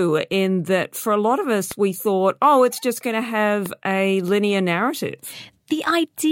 in that for a lot of us, we thought, oh, it's just going to have a linear narrative. The idea